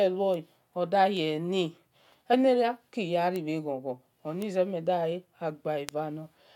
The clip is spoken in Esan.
luo odu ye ni ono ria ni ki gba ribhe ghon-ghon oni ze meda wel